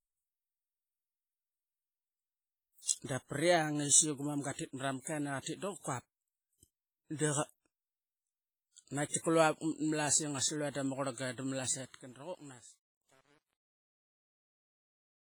dap priang i saqi gumam katit mara ma kenayi siqi qatit dapukap deqa naqatika lua vat ma lasingas dama quranga lu ee dama malasaetka raquknas dep qaquap a